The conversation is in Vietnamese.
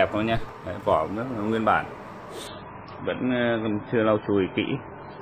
đẹp không nha Đấy, vỏ rất là nguyên bản vẫn chưa lau chùi kỹ